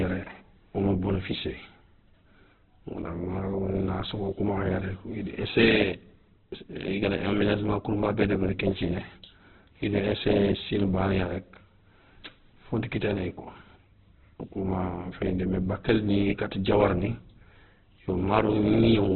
yéré woma bonoficié. Wala maro na sokho kou makha yéré, ida essayé igada aménagement kourounba bé débéri ké nthiné, i da essayé siné bané ya rek fonta kiténéye kouwa. Wo kouma féyindi mais bakél ni kati diawara ni yo maro gnigno ŋa